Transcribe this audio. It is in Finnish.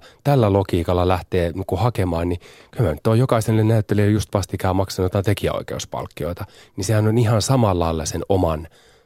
tällä logiikalla lähtee niin kuin hakemaan, niin kyllä nyt on jokaiselle näyttelijälle just vastikään maksanut jotain tekijäoikeuspalkkioita. Niin sehän on ihan samalla lailla sen oman